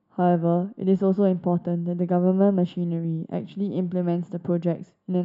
however it is also important that the government machinery actually implements the projects in an